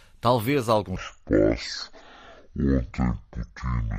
talvez algum espaço. Ontem Putin